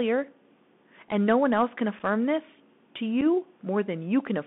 failure. And no one else can affirm this to you more than you can